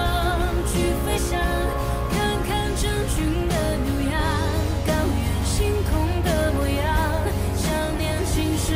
狂，去飞翔，看看成群的牛羊，高原星空的模样，像年轻时